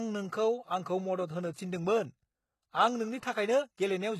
नोंखौ आंखौ मदद होनो थिन्दोंमोन! आं नोंनि थाखायनो गेलेनायाव